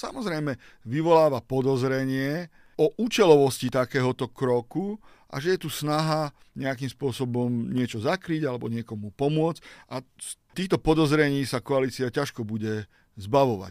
samozrejme vyvoláva podozrenie, o účelovosti takéhoto kroku a že je tu snaha nejakým spôsobom niečo zakryť alebo niekomu pomôcť a z týchto podozrení sa koalícia ťažko bude zbavovať.